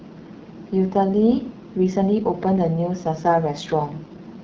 Eulalie recently opened a new Salsa restaurant